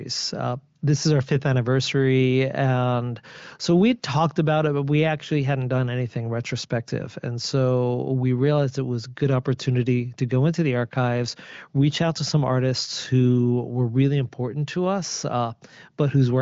Uh, this is our fifth anniversary, and so we talked about it, but we actually hadn't done anything retrospective. And so we realized it was a good opportunity to go into the archives, reach out to some artists who were really important to us, uh, but whose work